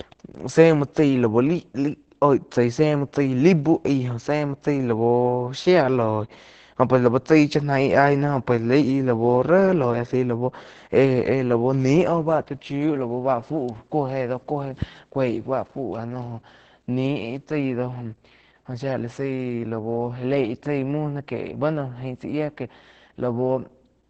ze muo tsái lau lai-lai oig tsaí ze muo tsa pi laig bu aig ze muo tsaí lau shía loig jo lau chá cha na mou aíh na jo laí lau ré loi a si lau eh-eh lau nih oh báh ti chiu lau bá fu kóu je do cuo keig fá fu noh nih íh chái do jo shía la zaíh lau já leig íh chái muo náh que bueno eing sáh yia que lau